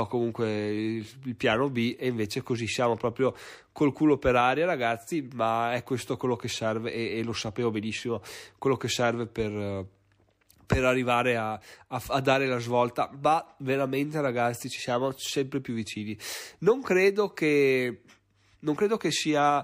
comunque il piano B e invece così siamo proprio col culo per aria ragazzi, ma è questo quello che serve e, e lo sapevo benissimo, quello che serve per per arrivare a, a, a, dare la svolta, ma veramente ragazzi ci siamo sempre più vicini. Non credo che, non credo che sia